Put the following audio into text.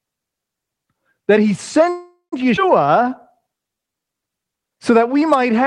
that He sent Yeshua so that we might